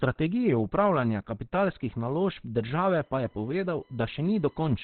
strategiji upravljanja kapitalskih naložb države pa je povedal, da še ni dokončna.